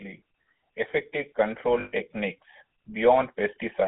effective control techniques beyond pesticides